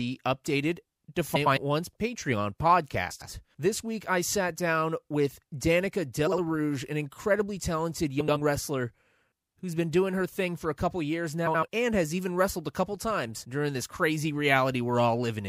the updated Defiant Ones Patreon podcast. This week, I sat down with Danica Della Rouge, an incredibly talented young wrestler who's been doing her thing for a couple years now and has even wrestled a couple times during this crazy reality we're all living